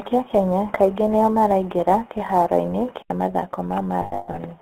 a Kenya kaingĩ nĩo maraingĩra kĩharoinĩ kĩa mathako ma marathoni.